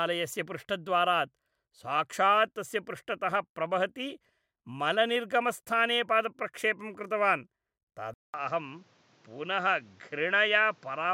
पृष्ठद्वारात् साक्षात् तस्य पृष्ठतः प्रवहति मलनिर्गमस्थाने पादप्रक्षेपं कृतवान् तदा अहं पुनः घृणया